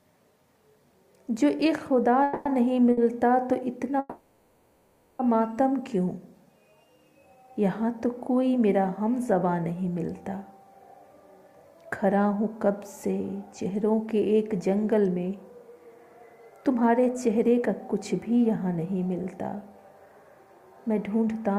जो एक खुदा नहीं मिलता तो इतना मातम क्यों यहाँ तो कोई मेरा हम जबा नहीं मिलता खड़ा हूँ कब से चेहरों के एक जंगल में तुम्हारे चेहरे का कुछ भी यहाँ नहीं मिलता मैं ढूंढता